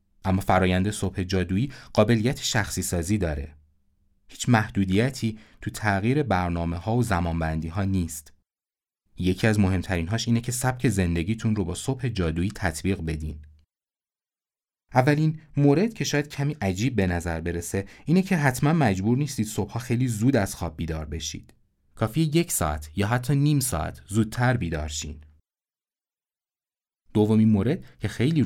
اما فرایند صبح جادویی قابلیت شخصی سازی داره هیچ محدودیتی تو تغییر برنامه ها و زمانبندی ها نیست یکی از مهمترین هاش اینه که سبک زندگیتون رو با صبح جادویی تطبیق بدین اولین مورد که شاید کمی عجیب به نظر برسه اینه که حتما مجبور نیستید صبحها خیلی زود از خواب بیدار بشید کافی یک ساعت یا حتی نیم ساعت زودتر بیدار شین دومین مورد که خیلی